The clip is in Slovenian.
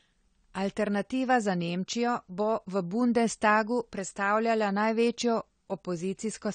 Alternativa za Nemčijo bo v bundestagu predstavljala največjo opozicijsko